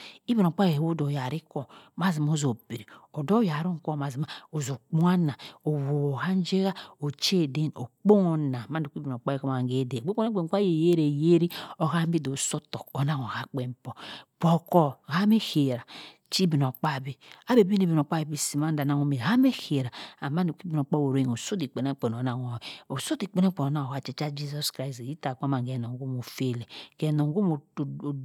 igbimogkpaabi odey oyurum kwo ozoha kwungha owohn woh han jeha ocheden ogkpohonam mhando igbiaogkpaasi saman hedey ogbe kpenamkpen ayereh oyeri ohama bi osohm tohk onangho oha kpenkpo kpur kwumo ohami khara chi igbimog kpaabi abeni igbimogkpaabi sin ghayania ananghume haniekera and mando woh igbimogkpaabi osoh ddik kpenangkpen onangho osoh ddik kpenangkpen onangho che cha jesus christ itta kwaman onong homo fail tehkeh onong homo